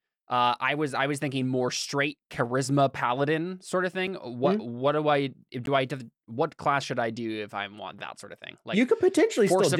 Uh, I was I was thinking more straight charisma paladin sort of thing. What mm-hmm. what do I do? I what class should I do if I want that sort of thing? Like you could potentially force